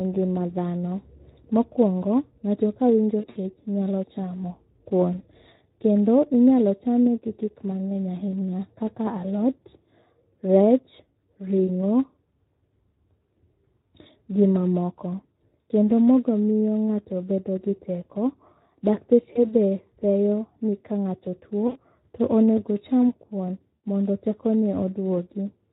ngima dhano. Mokwongo , ng'ato kawinjo kech nyalo chamo kuon kendo inyalo chame kokik gi gik mang'eny ahinya kaka alot, rech ,ring'o gi mamoko kendo mogo miyo ng'ato bedo gi teko, dakteche be seyo ni ka ng'ato tuo to onego cham kuon mondo teko ne oduogi.